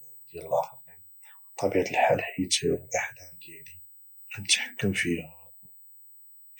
ديال الاخرين بطبيعه الحال حيت الاحلام ديالي غانتحكم فيها كون